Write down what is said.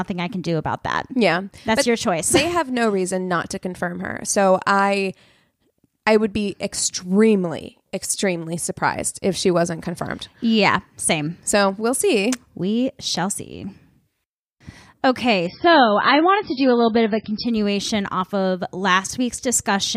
nothing I can do about that. Yeah, that's but your choice. they have no reason not to confirm her. So I." I would be extremely, extremely surprised if she wasn't confirmed. Yeah, same. So we'll see. We shall see. Okay, so I wanted to do a little bit of a continuation off of last week's discussion